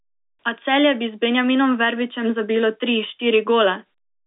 A Celje bi z Benjaminom Verbičem zabilo tri, štiri gole.